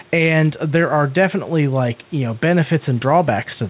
and there are definitely like you know benefits and drawbacks to